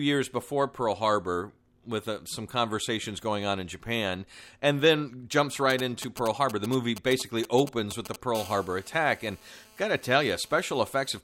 years before Pearl Harbor with uh, some conversations going on in Japan, and then jumps right into Pearl Harbor. The movie basically opens with the Pearl Harbor attack, and gotta tell you, special effects have